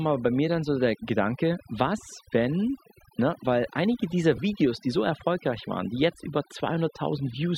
aber bei mir dann so der Gedanke, was, wenn Ne? Weil einige dieser Videos, die so erfolgreich waren, die jetzt über 200.000 Views